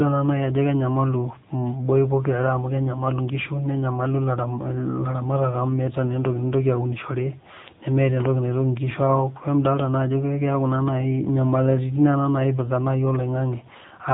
ajo kenyamalu pokira are amu idol naa ajo kenyamalu nkishu nenyamalu ilaramatak amu meeta entoki nintoki aunishore amidol ajo keaku naji inyanalitin nai nona naipirta oloingangi